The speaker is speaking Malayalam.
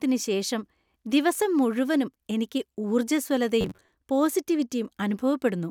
ശേഷം ദിവസം മുഴുവനും എനിക്ക് ഊർജ്ജസ്വലതയും, പോസിറ്റിവിറ്റിയും അനുഭവപ്പെടുന്നു.